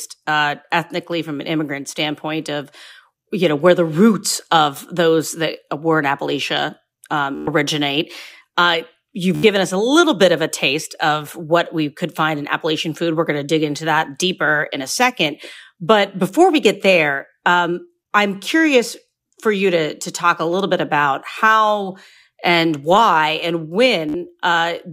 uh, ethnically from an immigrant standpoint of you know where the roots of those that were in Appalachia um, originate. Uh, you've given us a little bit of a taste of what we could find in Appalachian food. We're going to dig into that deeper in a second, but before we get there, um, I'm curious for you to to talk a little bit about how and why and when uh,